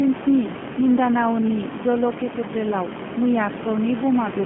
फिलीपीन्सनि मिन्डानाअ'नि जल' केथेड्रेलाव मैया थरनै बमा